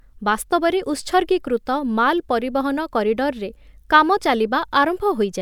ବାସ୍ତବରେ ଉତ୍ସର୍ଗୀକୃତ ମାଲ ପରିବହନ କରିଡର୍‌ରେ କାମ ଚାଲିବା ଆରମ୍ଭ